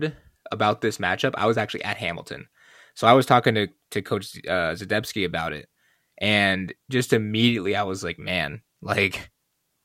about this matchup, I was actually at Hamilton. So I was talking to to Coach uh, Zdebski about it, and just immediately I was like, man, like